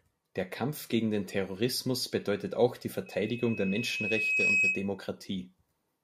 Der Kampf gegen den Terrorismus bedeutet auch die Verteidigung der Menschenrechte und der Demokratie.